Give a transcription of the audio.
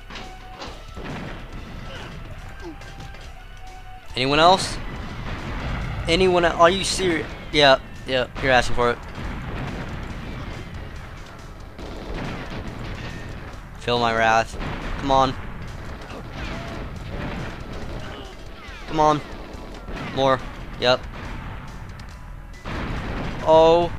Anyone else? Anyone? Are you serious? Yeah, yeah, you're asking for it. Feel my wrath. Come on. Come on. More. Yep. Oh